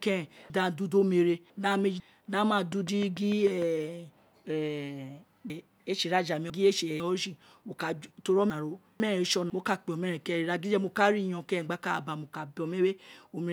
keren di aghan meji do udo omere, di eghan ma do udo gin ee si ira ja mi, teri oma eren we se olaaro mo ka kpe oma eren keren, ira gidi je mo ka re iyonghon gba ka ra ba, mo ka be oma we omere